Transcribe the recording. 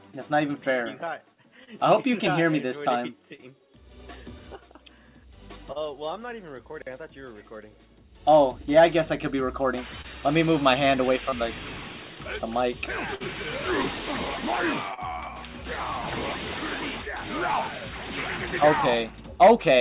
That's not even fair. I hope you can hear me this time. oh, well, I'm not even recording. I thought you were recording. Oh, yeah, I guess I could be recording. Let me move my hand away from the, the mic. Okay. Okay.